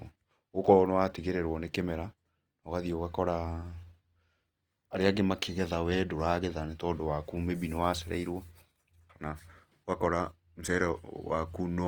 Ũgũkorwo nĩ watigĩrĩrwo nĩ kĩmera, ũgathiĩ ũgakora arĩa angĩ makĩgetha wee ndũragetha nĩtondũ waku maybe nĩwacereirwo kana ũgakora mũcere waku